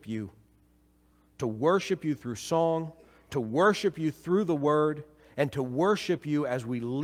you, to worship you through song, to worship you through the word, and to worship you as we